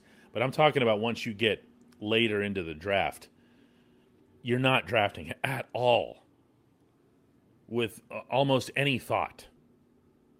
But I'm talking about once you get later into the draft, you're not drafting at all with uh, almost any thought.